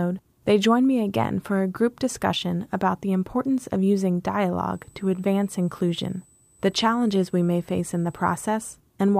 they join me again for a group discussion about the importance of using dialogue to advance inclusion, the challenges we may face in the process, and